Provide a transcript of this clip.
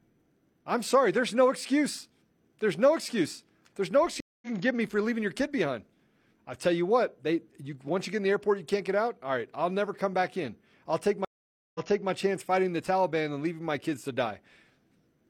I'm sorry, there's no excuse. There's no excuse. There's no excuse can give me for leaving your kid behind. I tell you what, they you once you get in the airport, you can't get out. All right, I'll never come back in. I'll take my chance fighting the Taliban and leaving my kids to die.